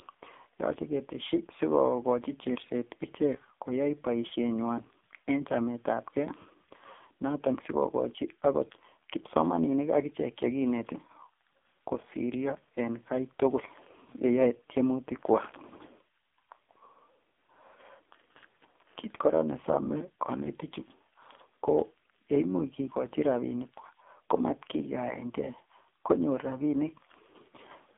yoche ketesyi sikokoi cherset icheket koyai boisienyuan en chametabke noton sikokochi agot kibsomaninik agichek chekinete kosirya en Kai tugul yeyao tiemutik kuak. Kit kora nesome konetichu yeumuch kikoi rabinik komat kikaenge.